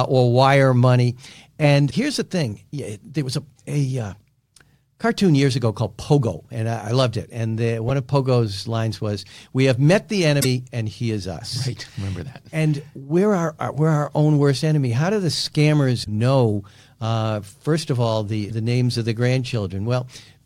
or wire money. And here's the thing: there was a a uh, cartoon years ago called Pogo, and I, I loved it. And the, one of Pogo's lines was, "We have met the enemy, and he is us." Right, remember that. And we're our, our we're our own worst enemy. How do the scammers know? Uh, first of all, the the names of the grandchildren. Well,